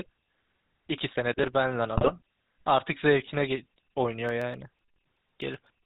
2 senedir benle adam. Artık zevkine ge- oynuyor yani. Gelip.